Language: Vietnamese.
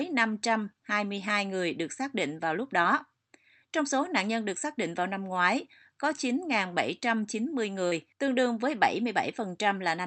522 người được xác định vào lúc đó. Trong số nạn nhân được xác định vào năm ngoái, có 9.790 người, tương đương với 77% là nam